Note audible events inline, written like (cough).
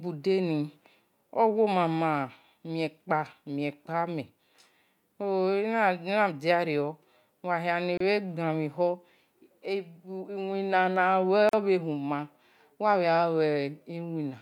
eni-ibade ni omama rie-kpa men so emhin ghadiainior uwa gha damhen ehor, iwina, na-lue obhe huma, (unintelligible) emhin gha dia-iria uwa lue-iwina,